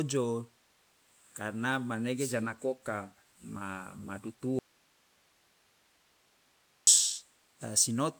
sojo, karena manege ja nakoka ma ma tuan. Trus sinoto